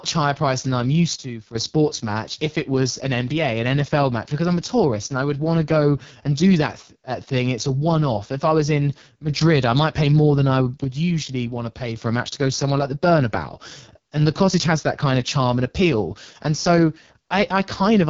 higher price than I'm used to for a sports match if it was an NBA, an NFL match, because I'm a tourist and I would want to go and do that th- thing. It's a one off. If I was in Madrid, I might pay more than I would usually want to pay for a match to go somewhere like the Bernabeu. And the cottage has that kind of charm and appeal. And so I, I kind of